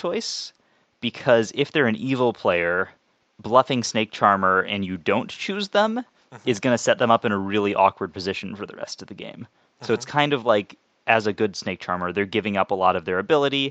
choice because if they're an evil player, bluffing Snake Charmer and you don't choose them mm-hmm. is going to set them up in a really awkward position for the rest of the game. So mm-hmm. it's kind of like as a good snake charmer, they're giving up a lot of their ability